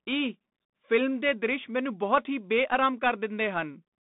ਈਅ ! Film ਦੇ ਦ੍ਰਿਸ਼ ਮੈਨੂੰ ਬਹੁਤ ਹੀ ਬੇਅਰਾਮ ਕਰ ਦਿੰਦੇ ਹਨ।